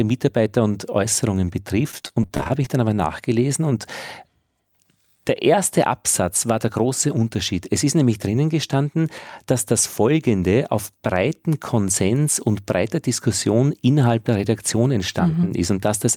Mitarbeiter und Äußerungen betrifft. Und da habe ich dann aber nachgelesen und der erste Absatz war der große Unterschied. Es ist nämlich drinnen gestanden, dass das Folgende auf breiten Konsens und breiter Diskussion innerhalb der Redaktion entstanden mhm. ist und dass das